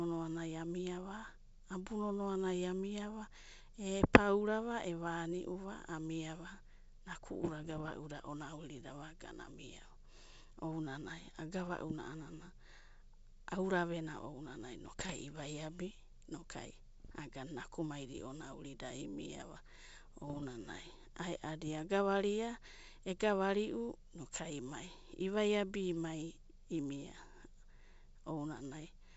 nonoa amiava, abu, nonoanai amiava e'paurava e'vani'uva amiava, naku'uda agavauda, aonauridava agana amiava, ounanai agavauna a'anana auravenia ana ounana ivaiabi, inokuai nakumaida ionaiva inu'ava ounanai aeadi agavaria, egavari'u inoku ai mai.